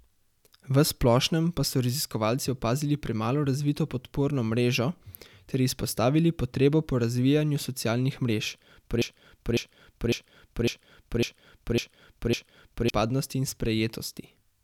V splošnem pa so raziskovalci opazili premalo razvito podporno mrežo ter izpostavili potrebo po razvijanju socialnih mrež, projektov pripadnosti in sprejetosti.